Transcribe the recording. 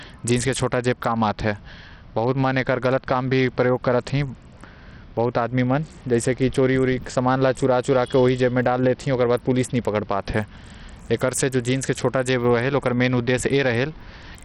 रखा सकत हे बहुत मन एंकर गलत काम म भी प्रयोग